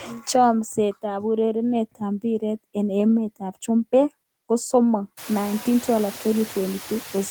Chomset ab urerenet ab mbiret eng emet ab chumbek kosomok 09.12.2020: